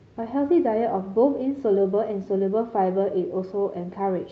a healthy diet of both insoluble and soluble fibre is also encouraged